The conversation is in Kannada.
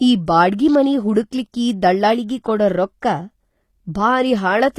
ಈ ಬಾಡ್ಗಿ ಮನಿ ಹುಡಕ್ಲಿಕ್ಕಿ ದಳ್ಳಾಳಿಗಿ ಕೊಡ ರೊಕ್ಕ ಭಾರೀ